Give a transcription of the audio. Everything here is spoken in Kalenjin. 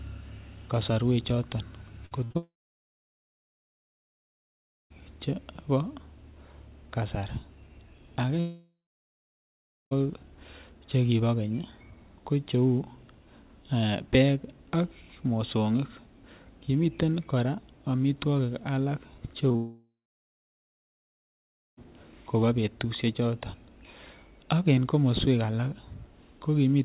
kasarwechoto kotomo Che bo kasari agenge amitwogik Che kibo keny ko cheu Beek ak mosongik kimiten kora amitwogik alak cheu kobo betusiechoto ko en komoswek alak ko kimiten